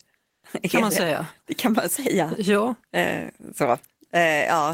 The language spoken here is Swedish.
Kan man säga. Det kan man säga. Ja. Eh, så. Eh, ja,